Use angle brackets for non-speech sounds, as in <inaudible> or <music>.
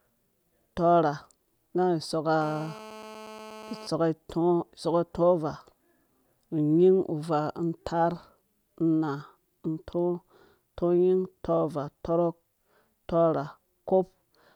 tɔrha <unintelligible> nga awu soka tɔvaa unyin uvaa taar unaa untɔɔ tɔnyin tɔvaa tɔrɔk tɔrha kop